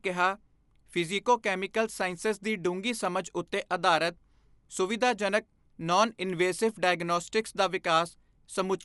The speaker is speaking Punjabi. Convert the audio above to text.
ਕਿਹਾ, ਫ਼ਿਜ਼ੀਕੋਕੈਮੀਕਲ ਸਾਇੰਸਜ਼ ਦੀ ਡੂੰਘੀ ਸਮਝ ਉੱਤੇ ਆਧਾਰਤ ਸੁਵਿਧਾਜਨਕ, ਨੌਨ ਇਨਵੇਸਿਵ ਡਾਇਓਗਨੌਸਟਿਕਸ ਦਾ ਵਿਕਾਸ ਸਮੁੱਚੇ